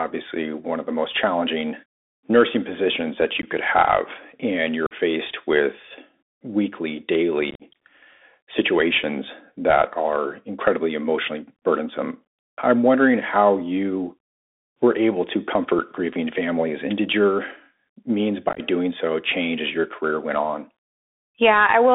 obviously one of the most challenging nursing positions that you could have. And you're faced with weekly, daily situations that are incredibly emotionally burdensome. I'm wondering how you were able to comfort grieving families. And did your means by doing so change as your career went on? Yeah, I will